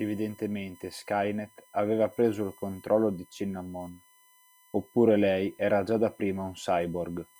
Evidentemente Skynet aveva preso il controllo di Cinnamon, oppure lei era già da prima un cyborg.